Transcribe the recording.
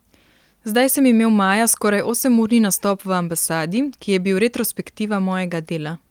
Zdaj sem imel maja skoraj osem urni nastop v Ambasadi, ki je bil retrospektiva mojega dela.